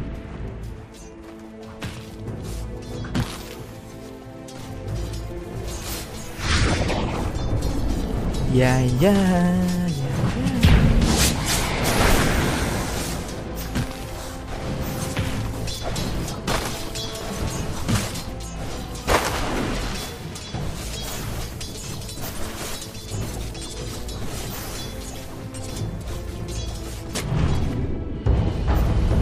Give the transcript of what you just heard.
yeah, yeah.